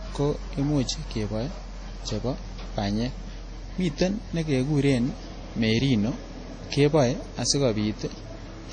ko Imuch keboe Chebo banyek miten nekekuren merino keboe asikobit